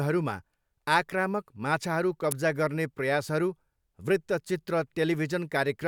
आक्रामक माछाहरू कब्जा गर्ने प्रयासहरू वृत्तचित्र टेलिभिजन कार्यक्रममा